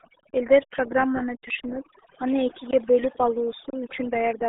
Элдер программаны түшүнүп, аны экиге бөлүп алуусу үчүн